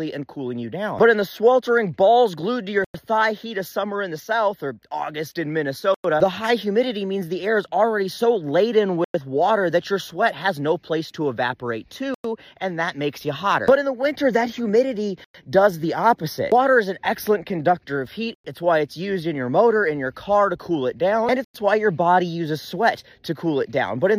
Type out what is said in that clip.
and cooling you down. But in than the sweltering balls glued to your thigh heat of summer in the south or August in Minnesota, the high humidity means the air is already so laden with water that your sweat has no place to evaporate to, and that makes you hotter. But in the winter, that humidity does the opposite. Water is an excellent conductor of heat. It's why it's used in your motor, in your car to cool it down, and it's why your body uses sweat to cool it down. But in